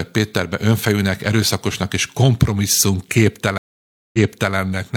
Péterbe önfejűnek, erőszakosnak és kompromisszum képtelennek